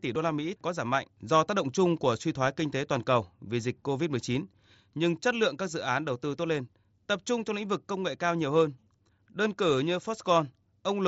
tỷ đô la Mỹ có giảm mạnh do tác động chung của suy thoái kinh tế toàn cầu vì dịch COVID-19, nhưng chất lượng các dự án đầu tư tốt lên, tập trung trong lĩnh vực công nghệ cao nhiều hơn. Đơn cử như Foxconn, ông